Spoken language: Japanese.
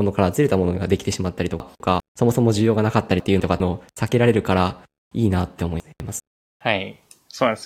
のからずれたものができてしまったりとか、そもそも需要がなかったりとかっていうのを避けられるから、いいなって思いますね。はい。そうなんです